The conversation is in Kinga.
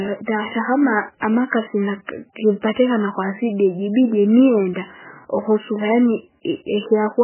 da- atakama amakasi naki- kipatikana kwasida ijibidi imwenda, ukusuka yaani i- ikyakwanza